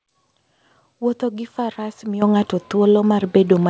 Wuotho gi Faras miyo ng'ato thuolo mar bedo